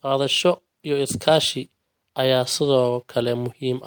Go'aan-qaadasho iyo iskaashi ayaa sidoo kale muhiim